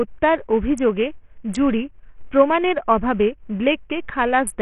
হত্যার অভিযোগে, জুরি, প্রমাণের অভাবে ব্লেককে খালাস